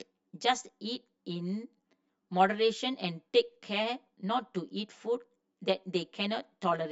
just eat in moderation and take care not to eat food that they cannot tolerate